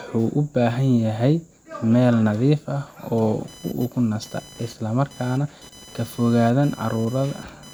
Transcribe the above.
waxu u baahan yihiin meel nadiif ah oo ay ku nastaan, isla markaana ay ka fogaadaan